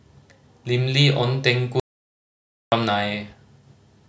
Lim Lee Ong Teng Koon Vikram Nair